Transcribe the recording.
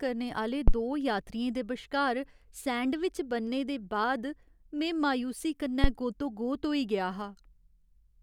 करने आह्‌ले दो यात्रियें दे बश्कार सैंडविच बनने दे बाद में मायूसी कन्नै गोतोगोत होई गेआ हा।